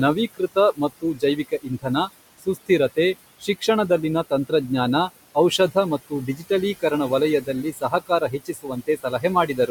ನವೀಕೃತ ಮತ್ತು ಜೈವಿಕ ಇಂಧನ, ಸುಸ್ಥಿರತೆ, ಶಿಕ್ಷಣದಲ್ಲಿನ ತಂತ್ರಜ್ಞಾನ, ಔ಼ಷಧ ಮತ್ತು ಡಿಜಿಟಲೀಕರಣ ವಲಯದಲ್ಲಿ ಸಹಕಾರ ಹೆಚ್ಚಿಸುವಂತೆ ಸಲಹೆ ಮಾಡಿದರು.